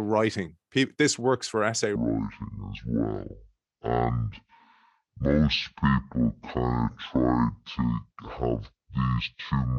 writing pe- this works for essay writing as well and most people kind of try to have these two